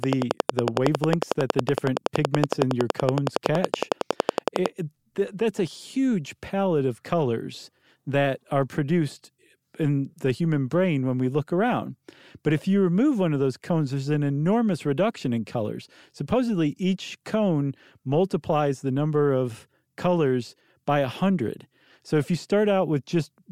the, the wavelengths that the different pigments in your cones catch, it, it, th- that's a huge palette of colors that are produced in the human brain when we look around. But if you remove one of those cones, there's an enormous reduction in colors. Supposedly, each cone multiplies the number of colors by 100. So if you start out with just